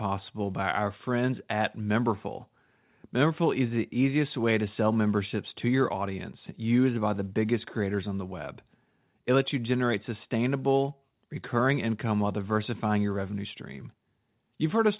possible by our friends at Memberful. Memberful is the easiest way to sell memberships to your audience, used by the biggest creators on the web. It lets you generate sustainable, recurring income while diversifying your revenue stream. You've heard us